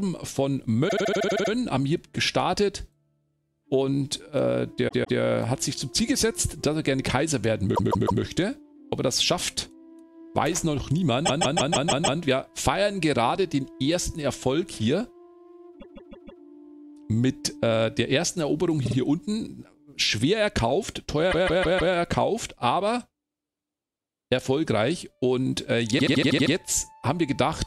von Mönn, am Jib gestartet und äh, der hat sich zum Ziel gesetzt, dass er gerne Kaiser werden möchte. Ob er das schafft, weiß noch niemand. Wir feiern gerade den ersten Erfolg hier mit äh, der ersten Eroberung hier unten schwer erkauft, teuer erkauft, aber erfolgreich. Und äh, jetzt haben wir gedacht,